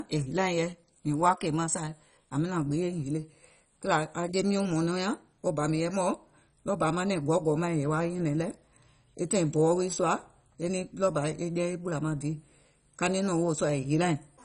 è hilàìŋ yɛi, mìŋ woà kèì masài, yàwiiŋ gbiŋ eiŋ hile, Kìlà aŋ jeim nyuùŋ mɔ̀ɔ̀nɔŋ nyàŋ, wo bà ngèè yɛmɛ̀o, taìŋ bà maŋ nɛ̀ŋ gɔugɔ̀ù maŋ è he wa nyɛ̀nɛ̀ŋ lɛ e tàìŋ bɔwɔ wi sùà, è niŋ ɗɔɔ bȧ e jɛi e ɓùlà maŋ di, ka niŋ wòo sùà è hilȧìŋ,